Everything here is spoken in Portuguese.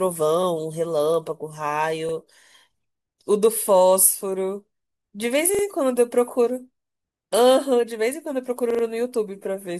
trovão, relâmpago, raio. O do fósforo. De vez em quando eu procuro. Aham, de vez em quando eu procuro no YouTube pra ver